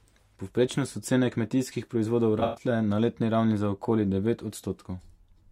Povprečno so cene kmetijskih proizvodov rasle na letni ravni za okoli devet odstotkov.